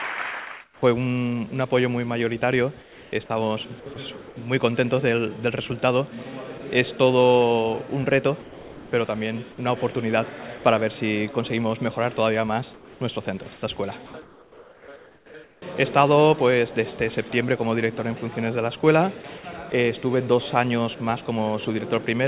de fue un, apoyo muy mayoritario, estamos pues muy contentos del, resultado, es todo un reto pero también una oportunidad para ver si conseguimos mejorar todavía más nuestro centro, la escuela. He estado pues, desde septiembre como director en funciones de la escuela eh, estuve dos años más como subdirector primero,